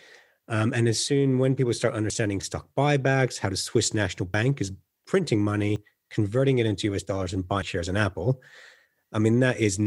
Um, and as soon when people start understanding stock buybacks, how the Swiss National Bank is printing money, converting it into US dollars and buying shares in Apple, I mean, that is